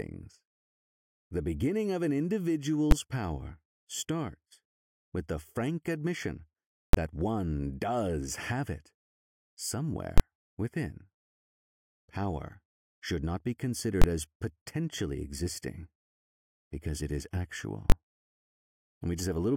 things. The beginning of an individual's power starts with the frank admission that one does have it somewhere within. Power should not be considered as potentially existing because it is actual. And we just have a little